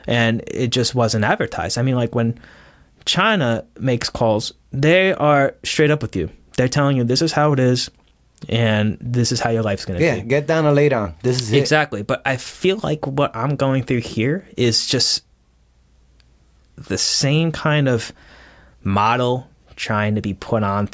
And it just wasn't advertised. I mean, like when China makes calls, they are straight up with you. They're telling you this is how it is and this is how your life's gonna yeah, be. get down and lay down. This is exactly. But I feel like what I'm going through here is just the same kind of model trying to be put on